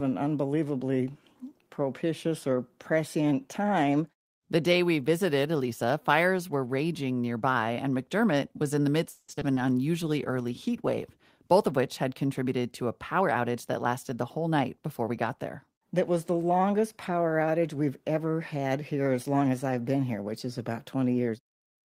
an unbelievably propitious or prescient time. The day we visited Elisa, fires were raging nearby, and McDermitt was in the midst of an unusually early heat wave both of which had contributed to a power outage that lasted the whole night before we got there. That was the longest power outage we've ever had here as long as I've been here, which is about 20 years.